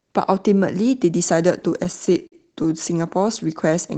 but ultimately they decided to accede to Singapore's request and